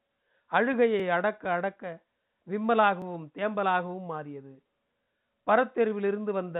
அழுகையை அடக்க அடக்க விம்மலாகவும் தேம்பலாகவும் மாறியது பரத்தெருவிலிருந்து வந்த